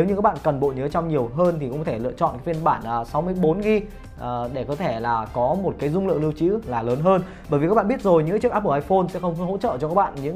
như các bạn cần bộ nhớ trong nhiều hơn thì cũng có thể lựa chọn cái phiên bản 64GB ờ, ờ, để có thể là có một cái dung lượng lưu trữ là lớn hơn bởi vì các bạn biết rồi những chiếc Apple iPhone sẽ không hỗ trợ cho các bạn những